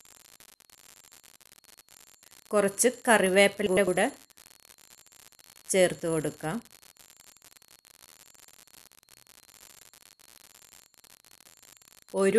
കുറച്ച് കറിവേപ്പില കൂടെ ചേർത്ത് കൊടുക്കാം ഒരു